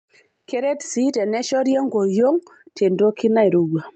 Keret sii teneshori enkoriong' tentoki nairowua.